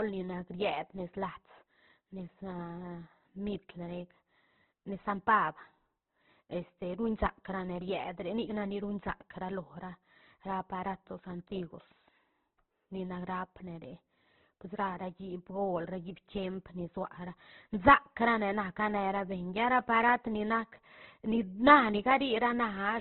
ni nac ried nes lats nesa mitl rec nes san paab este ruñ sac rane riet re nic nac ni riun sac ra lora ra aparatos antiguos ni nac raap ne re pues ra ra hiip gol ra hiip tiemp ni sua ra nsac ra ne na canera beñ lla ra parad ni nac ni na ni cari ra na a